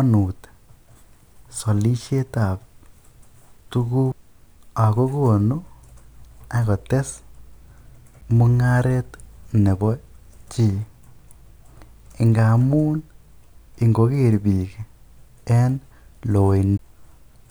solishet ab tuguk ago konu ak kotes mung'aret nebo chi ngamun ingoker biik en loindo